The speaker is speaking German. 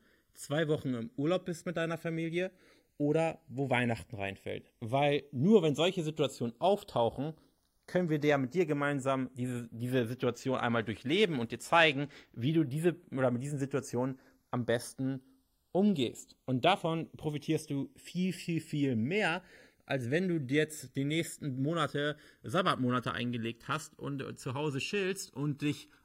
zwei Wochen im Urlaub bist mit deiner Familie oder wo Weihnachten reinfällt. Weil nur wenn solche Situationen auftauchen, können wir dir mit dir gemeinsam diese, diese Situation einmal durchleben und dir zeigen, wie du diese oder mit diesen Situationen am besten umgehst. Und davon profitierst du viel, viel, viel mehr, als wenn du jetzt die nächsten Monate, Sabbatmonate eingelegt hast und äh, zu Hause chillst und dich